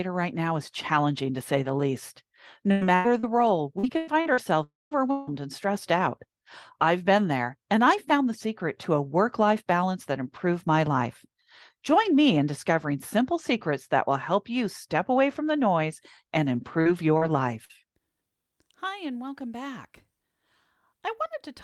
right now is challenging to say the least. No matter the role, we can find ourselves overwhelmed and stressed out. I've been there, and I found the secret to a work life balance that improved my life. Join me in discovering simple secrets that will help you step away from the noise and improve your life. Hi, and welcome back. I wanted to